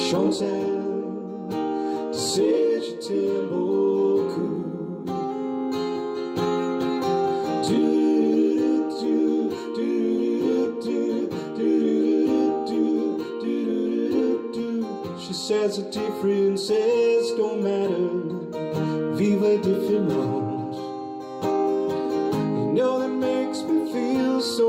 Chantal. Said je t'aime beaucoup She says the differences don't matter Viva different You know that makes me feel so